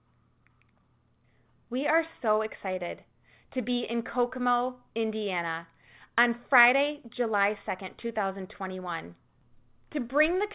We are so excited to be in Kokomo, Indiana on Friday, July 2nd, 2021, to bring the